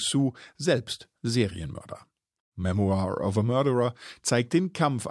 selbst Serienmörder. Memoir of a Murderer zeigt den Kampf